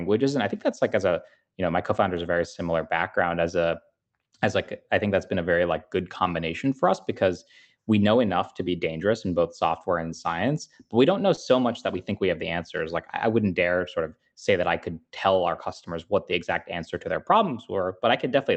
languages. And I think that's like as a you know my co-founders a very similar background as a as like I think that's been a very like good combination for us because we know enough to be dangerous in both software and science, but we don't know so much that we think we have the answers. Like, I wouldn't dare sort of say that I could tell our customers what the exact answer to their problems were, but I could definitely